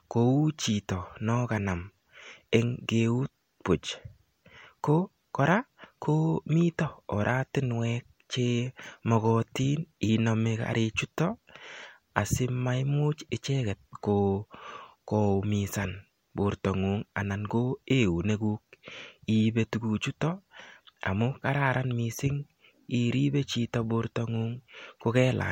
kou chito no kanam eng keut puch ko kora komito oratinwek che mokotin inome karik chuto asimaimuch icheket koumisan bortangung anan ko eunek kuk iibe tukuk chuto amu kararan mising iribe chito borto ng'ung' kokelach